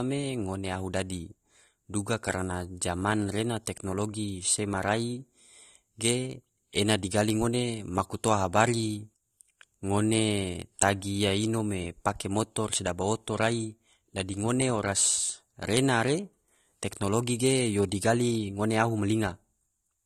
me ngone ahu dadi, duga karana zaman rena teknologi sema rai ge ena digali ngone maku toa habari, ngone tagi iya ino me pake motor sedaba oto rai dadi ngone oras rena re teknologi ge yo digali ngone ahu ma linga.